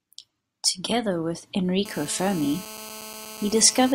Together with Enrico Fermi, he discovered